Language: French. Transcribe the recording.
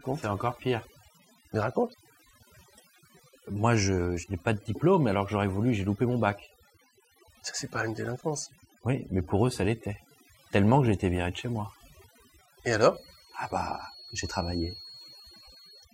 raconte. C'est encore pire. Mais raconte. Moi, je, n'ai pas de diplôme, alors que j'aurais voulu, j'ai loupé mon bac. Ça, c'est pas une délinquance. Oui, mais pour eux, ça l'était. Tellement que j'étais viré de chez moi. Et alors Ah bah, j'ai travaillé.